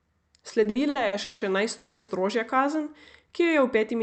Sledila je še najstrožja kazen, ki jo je v peti